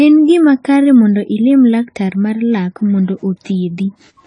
En gima kare mondo ilim laktar mar lak mondo othiedhi.